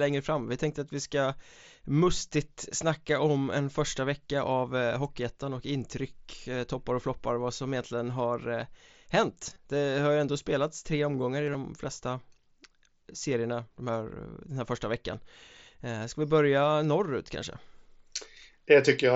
längre fram Vi tänkte att vi ska mustigt snacka om en första vecka av eh, Hockeyettan och intryck eh, Toppar och floppar vad som egentligen har eh, hänt Det har ju ändå spelats tre omgångar i de flesta serierna de här, den här första veckan Eh, ska vi börja norrut kanske? Det tycker jag,